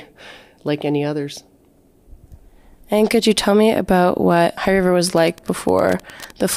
like any others. And could you tell me about what High River was like before the